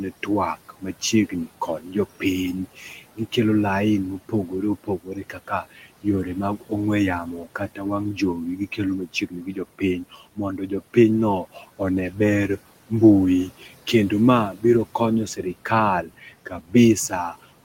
tuak machiegni kod jopiny. Gikelo lain mopogore opogore ka yore mag ong'ue yamo kata wang' jowi gikelo machiegni gi jopiny mondo jo pinyno one ber mbui. Kendo ma biro konyo sirkal kabisa